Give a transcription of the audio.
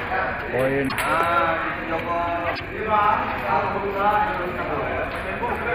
poin